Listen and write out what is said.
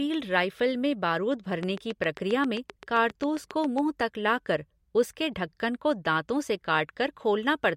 rifle में बारूद भरने की प्रक्रिया में कारतूस को मुँह तक लाकर उसके ढक्कन को दाँतों से काटकर खोलना